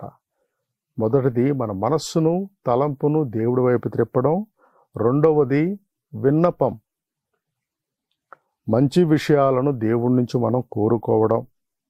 మొదటిది మన మనస్సును తలంపును దేవుడి వైపు తిప్పడం రెండవది విన్నపం మంచి విషయాలను దేవుడి నుంచి మనం కోరుకోవడం